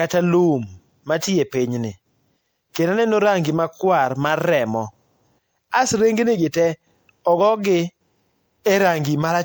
kata lum matii e pinyni, kendo aneno rangi makwar mar remo, as rengnigi te ogogi e rangi